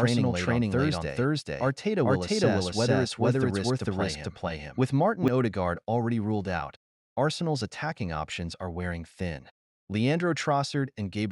Arsenal training late on Thursday, Arteta will assess whether it's worth the risk to play him. With Martin Odegaard already ruled out, Arsenal's attacking options are wearing thin. Leandro Trossard and Gabriel